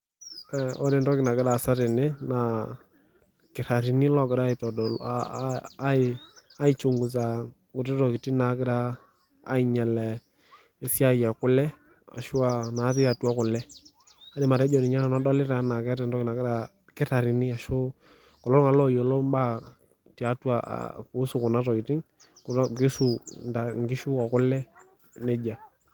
Wore entoki nakira aasa tene, naa ilkitarini lookira aitodol ai chunguza inkuti tokitin naakira ainyial esiai ekule, ashu aa natii atua kule. Kaidim atejo ninye nanu adolita enaa keeta entoki nakira ilkitarini arashu kulo tunganak ooyiolo imbaa tiatua kuhusu kuna tokitin, kuhusu inkishu okule, nejia.